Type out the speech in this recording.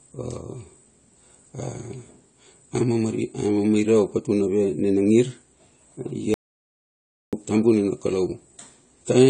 ama mair ot atume menagir ia buktambu nena kalou tara